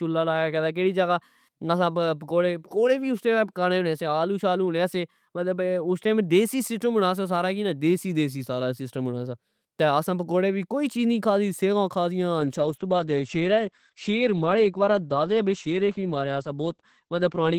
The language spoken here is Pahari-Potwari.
چلا لائیا کدہ کیڑی جگہ اسا پکوڑے پکوڑے وی اسا ہکانے ہونے سیاآلو شالو ہونے سے .اس ٹئم دیسی سسٹم ہونا سا سارا دیسی ,دیسی سارا سسٹم یونا سا کوئی چیز نی کھادی سیواں کھادیا ,اچھا استو بعد شیر مارے اندازے اک واری شیر وی ماریا ,سا بوت مطلب پرانی